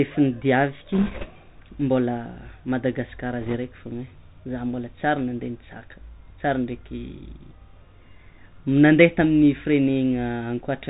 efa nidiaviky mbola Madagasikara zay raiky fogna e, zah mbola tsary nande nitsaka tsary ndreky nande tamin'ny firenena ankoatran'i